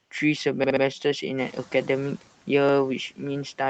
three semesters in an academic year which means